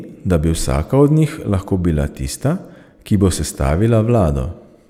da bi vsaka od njih lahko bila tista, ki bo sestavila vlado.